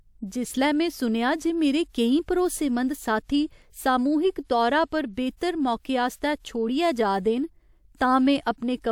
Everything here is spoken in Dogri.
जिसलै में सुनेआ जे मेरे केईं भरोसेमंद साथी सामूहिक तौरा पर बेह्तर मौके आस्तै छोड़ियै जा दे न, तां में अपने